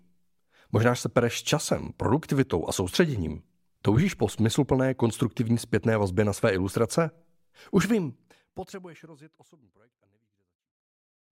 Možná se pereš časem, produktivitou a soustředěním. Toužíš po smysluplné konstruktivní zpětné vazbě na své ilustrace? Už vím, potřebuješ rozjet osobní projekt a nevíš, kde začít.